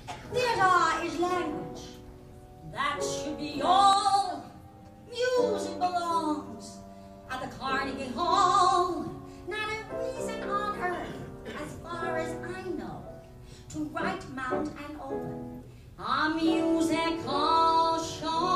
theater is language. That should be all. Music belongs at the Carnegie Hall. Not a reason on earth, as far as I know, to write, mount, and open a music hall